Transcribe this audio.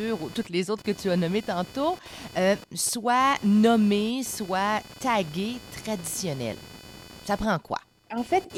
ou toutes les autres que tu as nommées tantôt, euh, soit nommé, soit tagué traditionnel? Ça prend quoi? En fait,